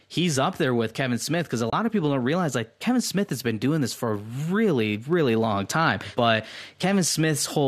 he's up there with Kevin Smith because a lot of people don't realize like Kevin Smith has been doing this for a really, really long time. But Kevin Smith's whole,